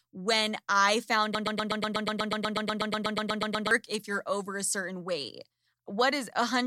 when I found work if you're over a certain weight. What is